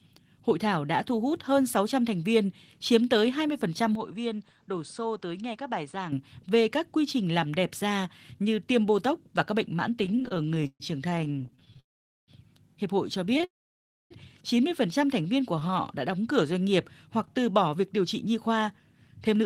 Hội thảo đã thu hút hơn 600 thành viên, chiếm tới 20% hội viên đổ xô tới nghe các bài giảng về các quy trình làm đẹp da như tiêm botox và các bệnh mãn tính ở người trưởng thành. Hiệp hội cho biết 90% thành viên của họ đã đóng cửa doanh nghiệp hoặc từ bỏ việc điều trị nhi khoa thêm